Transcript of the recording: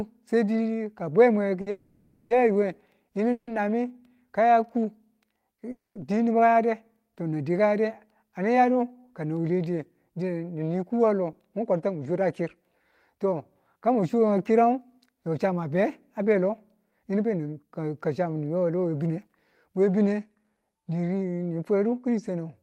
sai di ka bwe a mwe kiya yayo yinu naye ka yaku di nubu kayade to nan di ka yade ane yadu kanan wuwulediye dine ni̱ni ku wa lo mun kwalta mu sudo kir to ka ma chu a kirang, yo cham abeyang, abe lo yinu beni ka- ka cham ni yo we lo a bi̱ne ni fwedu ki̱nin sanang